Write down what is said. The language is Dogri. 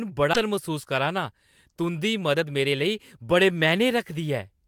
बड़ा बेह्‌तर मसूस करा नां। तुंʼदी मदद मेरे लेई बड़े मैह्‌ने रखदी ऐ।